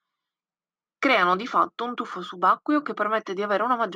Creano di fatto un tuffo subacqueo che permette di avere una